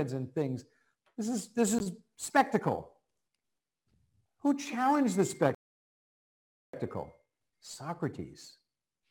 and things. This is, this is spectacle. Who challenged the spectacle? Socrates.